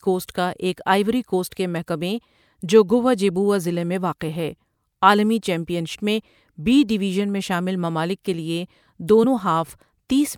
cost کا ایک Ivory Coast کے محکمے جو گؤہ جیبؤا ضلع میں واقع ہے عالمی چیمپئن شپ میں بی ڈویژن میں شامل ممالک کے لیے دونوں ہاف تیس